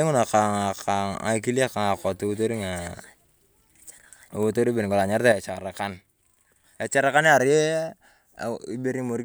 ng'una kaa kaa ng'akoot toliworotor ibere ni kolong anyaritaa echarakan. Echarakan a arai ibere ni